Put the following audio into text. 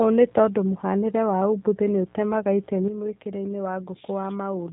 Uũ nĩ tondũ mũhanĩre wa umbuthĩ nĩutemaga itemi mwĩkĩre-inĩ wa ngũkũ wa maũndũ.